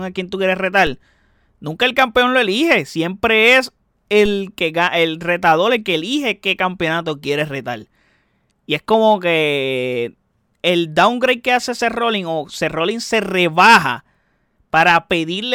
a quien tú quieres retar, nunca el campeón lo elige. Siempre es el, que, el retador el que elige qué campeonato quieres retar. Y es como que el downgrade que hace ese rolling o ese rolling se rebaja para pedirle